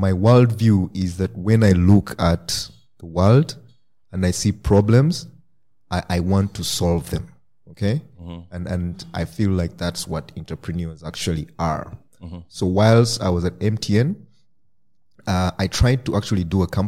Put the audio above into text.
worldview is that when I look at the world and I see problems, I, I want to solve them. Okay, mm-hmm. and and I feel like that's what entrepreneurs actually are. Mm-hmm. So whilst I was at MTN, uh, I tried to actually do a